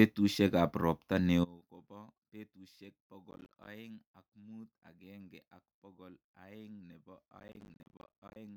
Peetuusyegap ropta ne oo ko po peetuusyek pogol aeng' ak muut agenge ak pogol aeng' ne po aeng' ne po aeng',